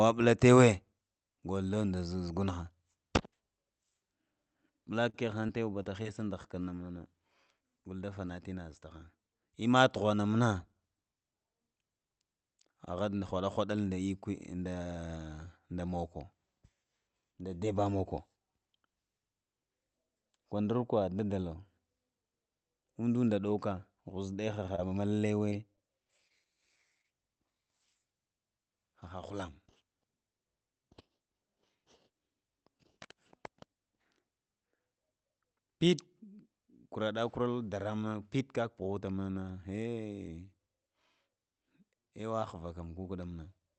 awaɓula təwə golo ɗ do zugunha oɓulakehe har tawe bada haisa ko uhkana munana gol da fata inna zu ta mahanŋ, imma thuha na munana mana ahaŋ huɗahaɗalda ekwe da mokvo da deba mokvo kwondorkwo dada to ondunda ɗowaka hazo ɗe hahaɗe malelewe, haha hulanŋ pəpe kuraɗa kuraɗə pipe haka purata manana həh həh, awae ghva na kukada manana